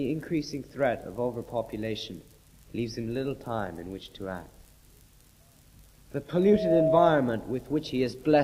increasing threat of overpopulation leaves him little time in which to act. The polluted environment with which he has blessed